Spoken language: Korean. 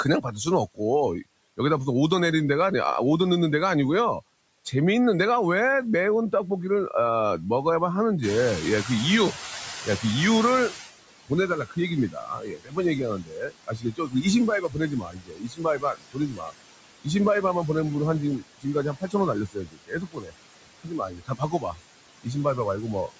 그냥 받을 수는 없고 여기다 무슨 오더 내린 데가 아니 아, 오더 넣는 데가 아니고요 재미있는 데가왜 매운 떡볶이를 아, 먹어야만 하는지 예 그 이유 예그 이유를 보내달라 그 얘기입니다 예몇번 얘기하는데 아시겠죠 그 이신바이바 보내지 마 이제 이신바이바 보내지 마 이신바이바만 보낸 분은 한 지금 지금까지 한 8천 원 날렸어요 지금 계속 보내 하지 마 이제 다 바꿔봐 이 신발바 말고 뭐